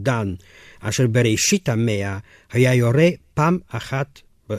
אשר בראשית המאה היה יורה פעם אחת